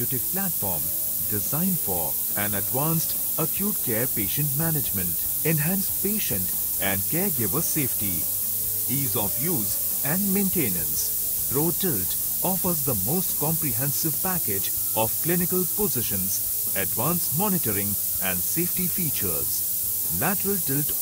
platform designed for an advanced acute care patient management, enhanced patient and caregiver safety, ease of use and maintenance. ProTilt offers the most comprehensive package of clinical positions, advanced monitoring and safety features lateral tilt